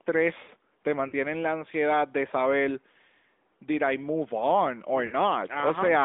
estrés, te mantiene en la ansiedad de saber did I move on or not? O sea,